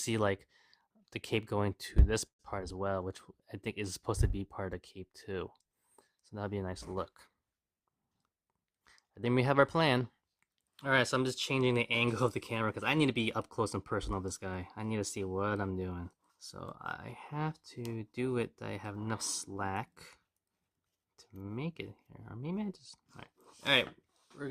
see like the cape going to this part as well, which I think is supposed to be part of the cape too. So that'll be a nice look. And then we have our plan. All right, so I'm just changing the angle of the camera because I need to be up close and personal this guy. I need to see what I'm doing. So I have to do it I have enough slack to make it here. Or maybe I just, all right. All right, we're